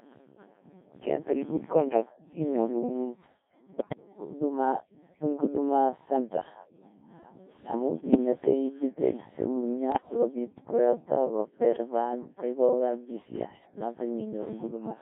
ketil good conduct inyorun eng huduma center amun imetei details cheguk eng yo siko bit koyokto koverifayan koib akoi kab disiyai noto ni inyorun eng huduma